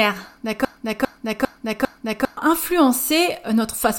d'accord influencer notre façon